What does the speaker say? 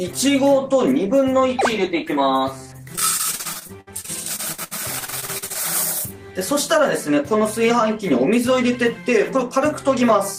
1合と2分の1入れていきます。で、そしたらですね、この炊飯器にお水を入れてって、これを軽く研ぎます。